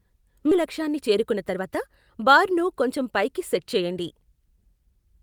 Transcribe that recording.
లక్ష్యాన్ని చేరుకున్న తర్వాత, బార్ను కొంచెం పైకి సెట్ చేయండి.